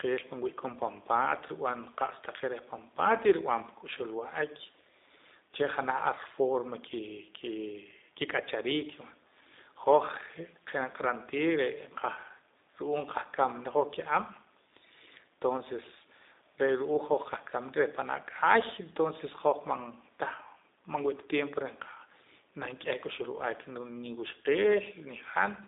nwii'koon pan paat nrib'an qa'sa taqee' reh pan paat y nrib'an pa k'uxul wa'ak wuche' janaj ar forma kii kik'achariik va hoj je' naniq'aram tii re'e qah ru'uum qahkamana hoj ki'ab' tonses re' ru'uum hoj qahkamana reh panaa' k'aay tonses hoj man tah man wii'ta tiempo reh qah qanam k'eh k'uxul wa'ak ruu' ni nuwuxqeel ni han